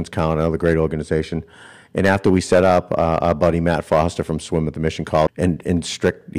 Count, another great organization. And after we set up, uh, our buddy Matt Foster from Swim at the Mission calls and and strict.